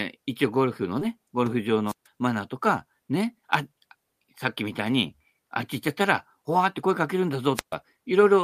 ー、一応ゴルフのね、ゴルフ場マナーとか、ね、あ、さっきみたいに、あっち行っちゃったら、ほわーって声かけるんだぞか、いろいろ